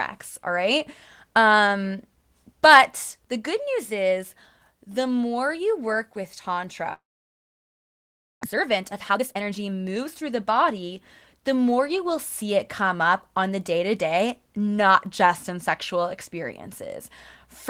ex all right um but the good news is the more you work with tantra observant of how this energy moves through the body the more you will see it come up on the day to day, not just in sexual experiences. For